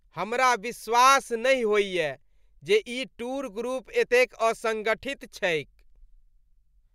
हमरा विश्वास नहि होइए जे ई टूर ग्रुप एतेक असंगठित छैक ।